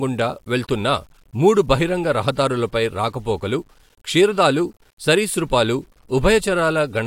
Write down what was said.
గుండా వెళుతున్న మూడు బహిరంగ రహదారులపై రాకపోకలు క్షీరదాలు, సరీసృపాలు, ఉభయచరాల